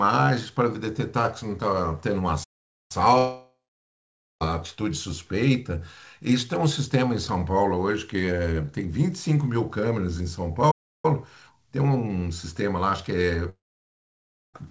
imagens para detectar que não está tendo um assalto atitude suspeita. Isso tem um sistema em São Paulo hoje que é- tem 25 mil câmeras em São Paulo tem um sistema lá, acho que é,